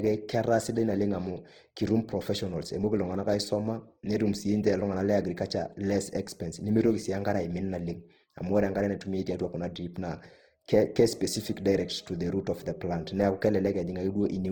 ake ketaa sidai naleng' amu kitum professionals emoki iltung'anak aisoma nitum siinje iltung'anak le agriculture less expense nemitoki sii enkare aimin naleng' amu ore enkare naitumiai tiatua kuna drip naa ke specific direct to the root of the plant. Neeku kelelek ejing' ine